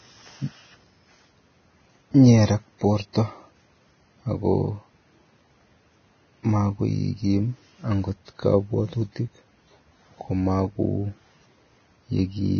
kakonyer borto ak ko makoikim akot kobwotutik komokou yekiimingin